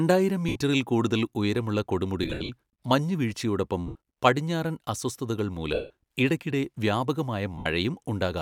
രണ്ടായിരം മീറ്ററിൽ കൂടുതൽ ഉയരമുള്ള കൊടുമുടികളിൽ മഞ്ഞുവീഴ്ചയോടൊപ്പം പടിഞ്ഞാറൻ അസ്വസ്ഥതകൾ മൂലം ഇടയ്ക്കിടെ വ്യാപകമായ മഴയും ഉണ്ടാകാറുണ്ട്.